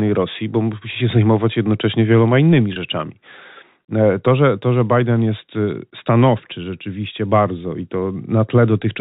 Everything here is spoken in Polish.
i Rosji, bo musi się zajmować jednocześnie wieloma innymi rzeczami. E, to że, to, że Biden jest stanowczy rzeczywiście bardzo i to na tle dotychczasowej